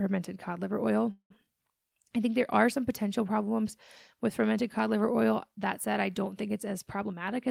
fermented cod liver oil. I think there are some potential problems with fermented cod liver oil. That said, I don't think it's as problematic